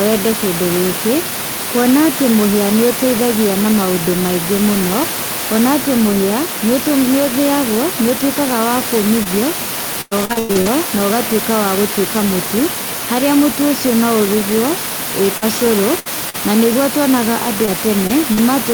wende kĩndũ gĩki, kuona atĩ mũhĩa nĩ ũteithagia na maũndũ maingĩ mũno, kuona atĩ mũhĩa nĩ ũthĩagwo nĩ ũtuĩkaga wa kũmithio na ũgathĩo na ũgatuĩka wa gũtuĩka mũtu harĩa mũtu ũcio no urugwo wĩ ta cũrũ, na nĩguo tuonaga andũ a tene nĩ matuĩkaga